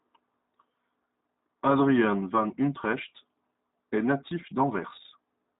Adriaen van Utrecht est natif d'Anvers.